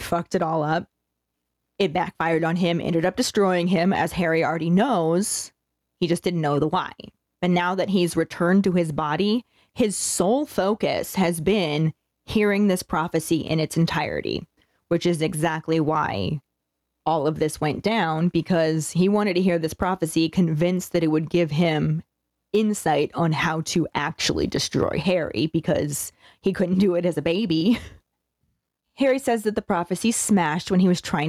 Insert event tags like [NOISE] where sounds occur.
[LAUGHS] fucked it all up. It backfired on him, ended up destroying him, as Harry already knows. He just didn't know the why. But now that he's returned to his body, his sole focus has been hearing this prophecy in its entirety, which is exactly why all of this went down because he wanted to hear this prophecy, convinced that it would give him insight on how to actually destroy Harry because he couldn't do it as a baby. Harry says that the prophecy smashed when he was trying